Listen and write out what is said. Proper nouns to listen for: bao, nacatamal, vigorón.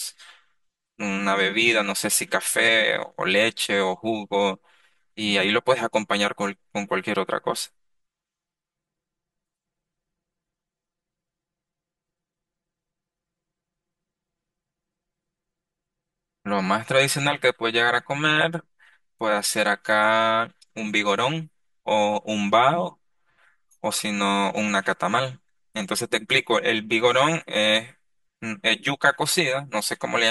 una bebida, no sé si café o leche o jugo, y ahí lo puedes acompañar con con cualquier otra cosa. Lo más tradicional que puedes llegar a comer puede ser acá un vigorón o un bao o si no un nacatamal. Entonces te explico, el vigorón es, mm, es yuca cocida, no sé cómo le